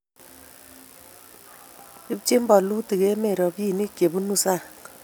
ibchini bolutik emet robinik chebunu sang